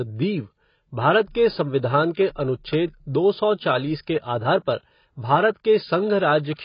दीव भारत के संविधान के अनुच्छेद दो सौ चालीस के आधार पर भारत के संघ राज्य